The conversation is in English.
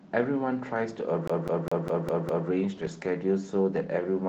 everyone tries to arrange to schedules so that everyone